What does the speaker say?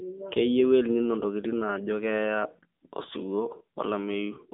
keyau El nino ntokitin naajo keeya, osiwuo wolameyu too